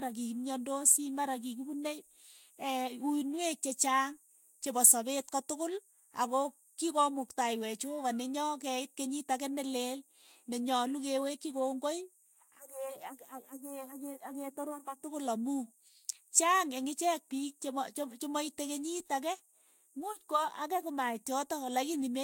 mara kikimyandosi mara kikikupune guinweek chechaang chepo sapeet kotukul ako kikomuktaiywech cheopa nenyoo keit kenyit ake neleel nenyolu kewekchi kongoi ake ak- ak- ake- aketoror kotukul amu chaang eng icheek piik chemo chemo chemoite kenyiit ake, muuch kwa ake kimait yotok lakini